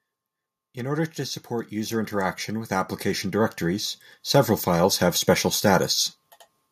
In order to support user interaction with application directories, several files have special status.